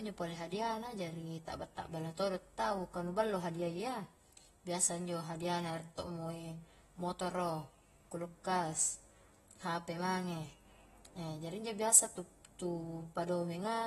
injo pole hadihna jari ta'ba-ta'bala todo tau, ka nu ballo hadiayya, biasa injo hadiahna rie todo mo motoro, kulkas, hp mange, jari injo biasa tu-tu pa domenga,